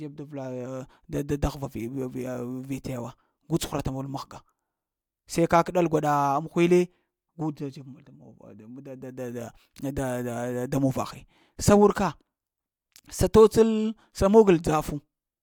dzeb da vla da da vitaga wa, ga tsuhura ta mol mahga, se kakə ɗal gwaɗa maghwile, gu da dzeb mol gu da dzeb mol da muvaghe sa wurka sa t'tsel sa mogəl dzafu,